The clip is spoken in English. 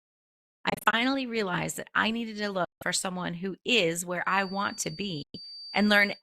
I finally realized that I needed to look for someone who is where I want to be and learn